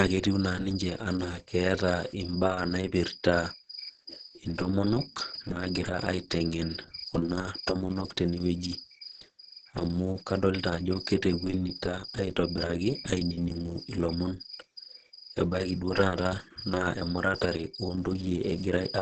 ketiu nanninche ana keeta mbaa naipirta ntomonok nagira aitengen ntomonok tenewueji amu kadolta ajo ketekwwnita aitobiraki aningi ilomon ebaki duo taa na emurata ontoyie egirai